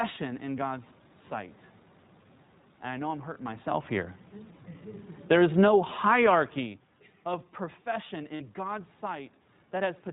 in God's sight. And I know I'm hurting myself here. There is no hierarchy of profession in God's sight that has